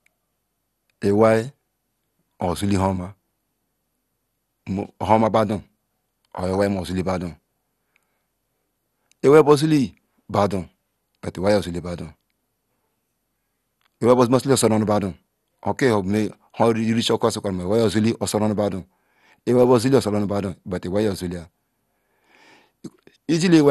iwai ozuli huoma ohuo ma obadun or iwai oyo zuli bandun iwai bozile badun bet iwai yozuli badun iwai buzuli ozunu nu badan bet iwai yozula ijila iwai